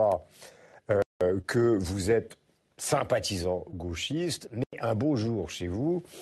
pas euh, que vous êtes sympathisant gauchiste, mais un beau jour chez vous,